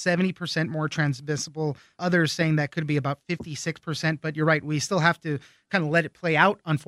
70% more transmissible, others saying that could be about 56%. But you're right, we still have to kind of let it play out,